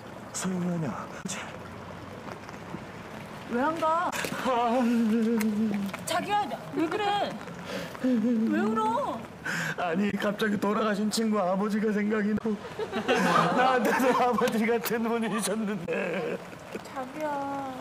소영이 아니야. 어떡하지? 왜안 가? 자기야, 왜 그래? 왜 울어? 아니, 갑자기 돌아가신 친구 아버지가 생각이 나한테도 아버지 같은 분이셨는데 자기야.